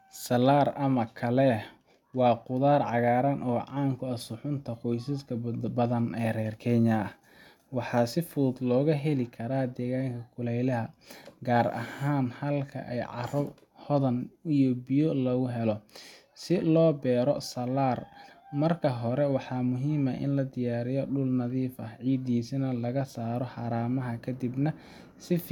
Salaarka ama kaleeh waa khudaar cagaaran oo caan ku ah suxuunta qoysas badan oo reer Kenya ah, waxaana si fudud looga beeri karaa deegaanada kulaylaha ah, gaar ahaan halka ay carro hodan ah iyo biyo lagu helo. Si loo beero salaar, marka hore waxaa muhiim ah in la diyaariyo dhul nadiif ah, ciiddiisana laga saaro haramaha, kadibna si